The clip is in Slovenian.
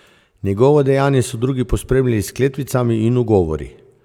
Njegovo dejanje so drugi pospremili s kletvicami in ugovori.